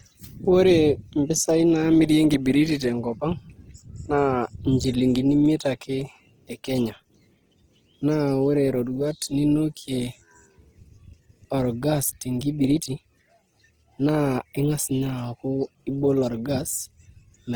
Ore mpisaai naamiri enkibiriti tenkop ang' naa nchilingini imiet ake e Kenya naa ore iroruat ninokie orgas tenkibiriti naa ing'as ninye aaku ibol orgas